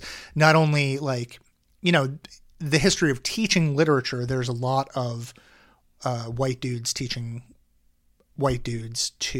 not only like, you know, the history of teaching literature, there's a lot of uh, white dudes teaching white dudes